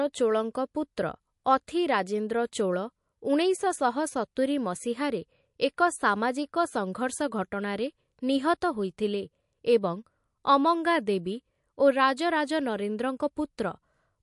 ଚୋଳଙ୍କ ପୁତ୍ର, ଅଥିରାଜେନ୍ଦ୍ର ଚୋଳ ଉଣେଇଶଶହ ସତୁରି ମସିହାରେ ଏକ ସାମାଜିକ ସଙ୍ଘର୍ଷ ଘଟଣାରେ ନିହତ ହୋଇଥିଲେ ଏବଂ ଅମ୍ମଙ୍ଗା ଦେବୀ ଓ ରାଜରାଜ ନରେନ୍ଦ୍ରଙ୍କ ପୁତ୍ର,